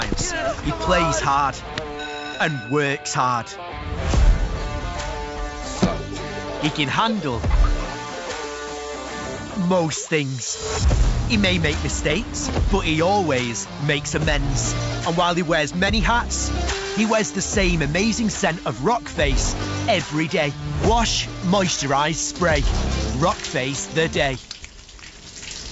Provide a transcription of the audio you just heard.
he plays hard and works hard. He can handle most things. He may make mistakes, but he always makes amends. And while he wears many hats, he wears the same amazing scent of Rock Face every day. Wash, moisturise, spray. Rock Face the day.